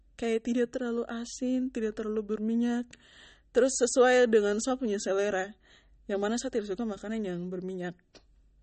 kaya tidak terlalu asin tidak terlalu berminyak trus sesuai dengan sa pu selera yang mana sa tidak suka makanan yang berminyak